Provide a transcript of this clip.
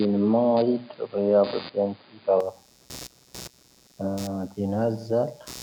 ⵎⴰⵉⴷ ⵔⵉⵢⴰⴷⵀⴰ ⵜⴻⵏ ⵜⵉⴷⴰ, ⴷⵉⵏ ⵀⴰⵣⴰⵍ,